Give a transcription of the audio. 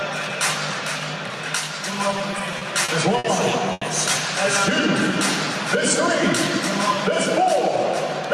There's one, there's two, there's three, there's four,